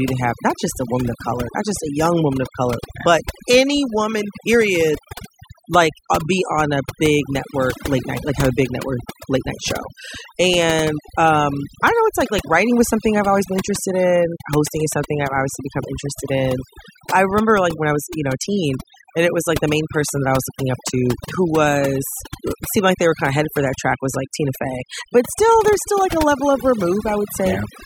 to have not just a woman of color, not just a young woman of color, yeah. but any woman, period, like uh, be on a big network late night, like have a big network late night show. And um, I don't know, it's like like writing was something I've always been interested in. Hosting is something I've obviously become interested in. I remember like when I was, you know, a teen, and it was like the main person that I was looking up to who was uh, seemed like they were kind of headed for that track was like Tina Fey. But still there's still like a level of remove, I would say. Yeah.